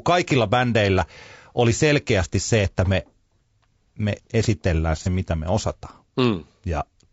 kaikilla bändeillä oli selkeästi se, että me, me esitellään se, mitä me osataan. Mm. Ja